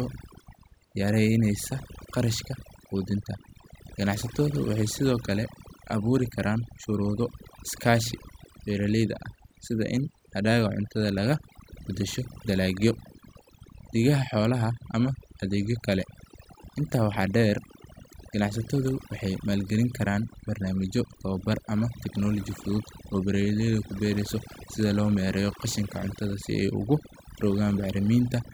oo yareynesa qarashka qudhinta, qanacsatadhu waxee sithokale aburi karan shurudho kashi beera leyda ah sitha in dalaga cuntadha ee dasho dalagyo, dalaga xolaha iyo kale intas waxaa deer ganacsatadhu waxee sameyni karan technologi fuduud ee si logu beero qashiminta beeraha.